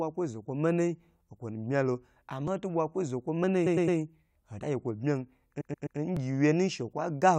bwa kwo n zokwo manayi nkwo nu bma bma yilo gma nhoto bwa kwo n zokwo manayi hota gye kwo bma ngyi wye nu shekwo gaho